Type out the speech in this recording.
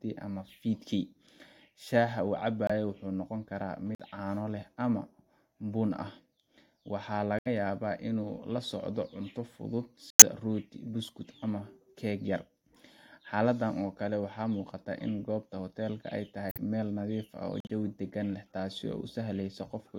ama fidki, shaha uu cabaayo wuxuu noqoni karaa mid caano leh ama bun ah, waxa laga yaaba inu la socdo cunto fudud sida rooti, buskut ama keg yar, xaladan oo kale waxaa muuqata in gobta hutelka ay tahay Mel nadiif ah oo jewi degan leh taasi oo usahleyso qofku